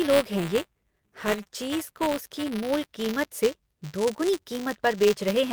लोग हैं ये, हर चीज को उसकी मूल कीमत से दोगुनी कीमत पर बेच रहे